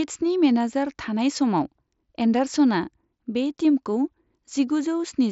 रेड्सनि manager थानाय समाव, एन्डारसनआ बे टीमखौ जिगुजौ